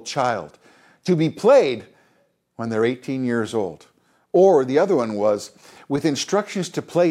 child to be played when they're 18 years old. Or the other one was with instructions to play